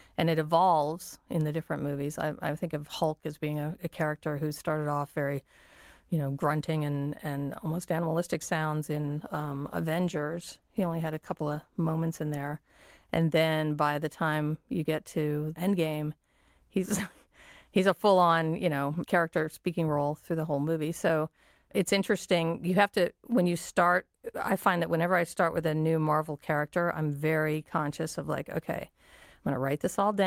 and it evolves in the different movies. I, I think of Hulk as being a, a character who started off very you know, grunting and, and almost animalistic sounds in um, Avengers. He only had a couple of moments in there. And then by the time you get to Endgame, he's he's a full on, you know, character speaking role through the whole movie. So it's interesting. You have to when you start I find that whenever I start with a new Marvel character, I'm very conscious of like, okay, I'm going to write this all